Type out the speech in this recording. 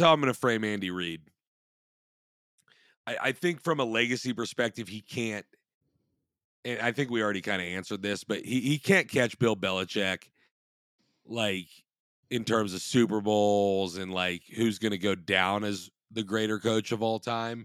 how I'm going to frame Andy Reid. I, I, think from a legacy perspective, he can't. And I think we already kind of answered this, but he he can't catch Bill Belichick, like in terms of Super Bowls and like who's going to go down as the greater coach of all time.